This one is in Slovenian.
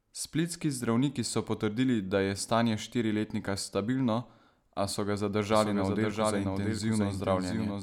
Splitski zdravniki so potrdili, da je stanje štiriletnika stabilno, a so ga zadržali na oddelku za intenzivno zdravljenje.